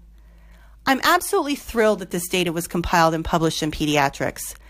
I'm absolutely thrilled that this data was compiled and published in Pediatrics.